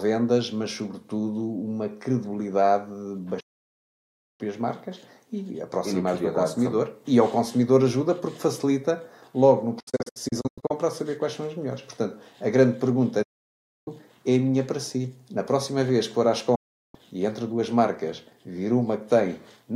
vendas, mas sobretudo uma credibilidade bastante próprias marcas e aproximar do consumidor. E ao consumidor ajuda porque facilita logo no processo de decisão de compra a saber quais são as melhores. Portanto, a grande pergunta é a minha para si. Na próxima vez que for às compras e entre duas marcas vir uma que tem